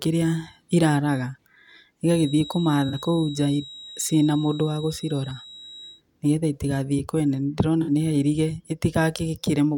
kĩrĩa iraraga, igagĩthiĩ kũmatha kũu nja ciĩna mũndũ wa gũciĩrora nĩgetha itigathiĩ kwene, nĩndĩrona nĩhairige itigagĩkĩre